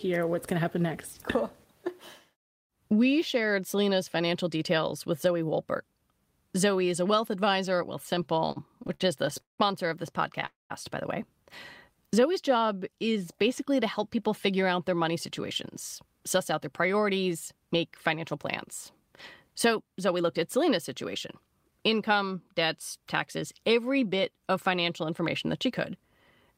hear what's going to happen next. Cool. We shared Selena's financial details with Zoe Wolpert. Zoe is a wealth advisor at Wealthsimple, which is the sponsor of this podcast, by the way. Zoe's job is basically to help people figure out their money situations, suss out their priorities, make financial plans. So Zoe looked at Selena's situation income, debts, taxes, every bit of financial information that she could.